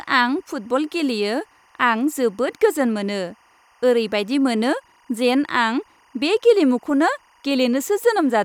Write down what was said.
आं फुटबल गेलेयो, आं जोबोद गोजोन मोनो। ओरैबायदि मोनो, जेन आं बे गेलेमुखौनो गेलेनोसो जोनोम